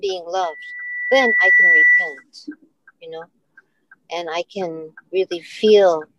being loved, then I can repent, you know, and I can really feel